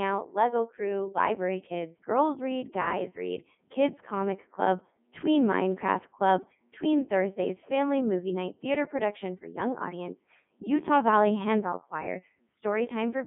Hangout, Lego Crew, Library Kids, Girls Read, Guys Read, Kids Comic Club, Tween Minecraft Club, Tween Thursdays, Family Movie Night, Theater Production for Young Audience, Utah Valley Handbell Choir, Story Time for